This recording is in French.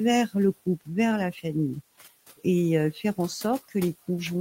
vers le couple, vers la famille, et faire en sorte que les conjointes